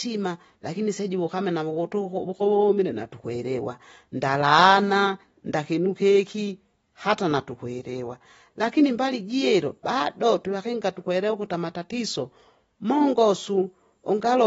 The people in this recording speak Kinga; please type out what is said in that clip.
jitima, lakini iseju uwukame nawukutuku wukuwuwumile natukwelewa, ndalana ndakinu keki? hata natukwerewa. Lakini mbali jiro, bado twivakinga tukwelewa ukuti amatatiso, mongosu, ungalola